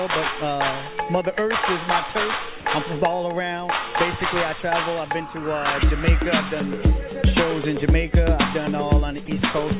but uh, Mother Earth is my turf. I'm from all around. Basically, I travel. I've been to uh, Jamaica. I've done shows in Jamaica. I've done all on the East Coast,